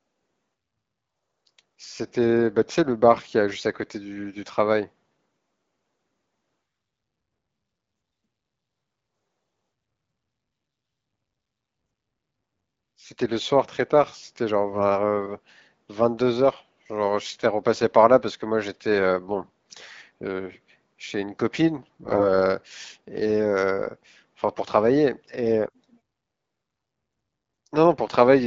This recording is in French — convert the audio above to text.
C'était, bah, tu sais, le bar qui est juste à côté du, du travail. C'était le soir très tard, c'était genre vers euh, vingt-deux heures. Genre, j'étais repassé par là parce que moi j'étais euh, bon euh, chez une copine euh, et euh, enfin pour travailler et euh, non, non pour travailler